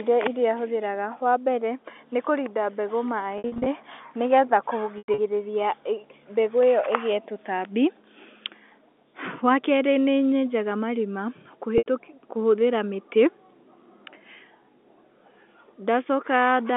iria hūthīraga, wa mbere, nī kūrinda mbegū maaī-inī nī getha kūgirīrīria mbegū īyo īgīe tūtambi. Wa keerī nīnyenjaga marima kūhūthīra mītī, ndacoka